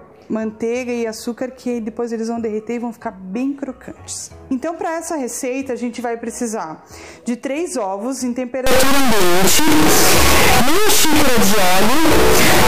manteiga e açúcar que depois eles vão derreter e vão ficar bem crocantes. Então para essa receita a gente vai precisar de três ovos em temperatura ambiente, meia xícara de óleo,